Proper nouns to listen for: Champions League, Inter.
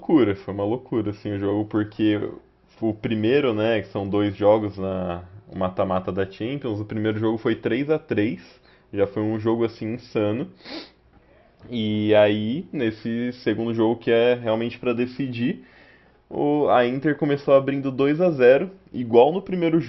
loucura, foi uma loucura assim o jogo, porque o primeiro, né, que são dois jogos na o mata-mata da Champions, o primeiro jogo foi 3 a 3, já foi um jogo assim insano. E aí, nesse segundo jogo que é realmente pra decidir, o- a Inter começou abrindo 2 a zero igual no primeiro